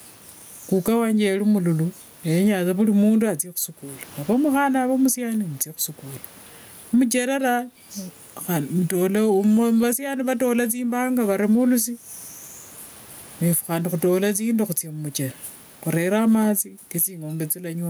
Kukaa wanje yalimululu, yenyanga sa vuli mundu athie khusukuli, ove mukhana ave musiani athie khusukuli. Mucherera handi mutola, vasiani vatola thimbanga valema lusi, nefu handi khutola thindi khuthia mumuchero. Khurere amathi kethingombe thialangua